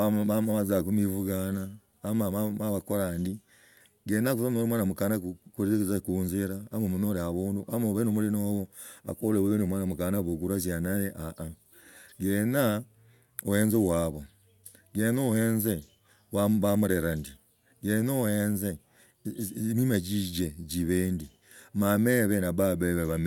gena gube omwana amukanakutolitza gunzila oma omunyule abundu, nali no omuliha hohi, akubolehosinga omwana mukana huyo khubukulaziana nnayewaa, kenyaa oenze obwa, kenya obenze bamurera ndi kenyaa ohenze mirma chichie tchibaa ndi, mamebena babebebamenyi